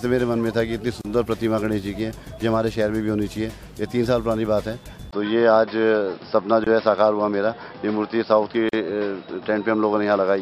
से मेरे मन में था कि इतनी सुंदर प्रतिमा गणेश जी की है जो हमारे शहर में भी होनी चाहिए ये तीन साल पुरानी बात है तो ये आज सपना जो है साकार हुआ मेरा ये मूर्ति साउथ की टेंट पे हम लोगों ने यहाँ लगाई